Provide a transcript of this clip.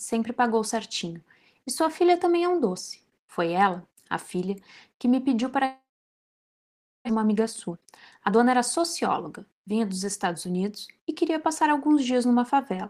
sempre pagou certinho. E sua filha também é um doce. Foi ela, a filha, que me pediu para uma amiga sua. A dona era socióloga, vinha dos Estados Unidos e queria passar alguns dias numa favela.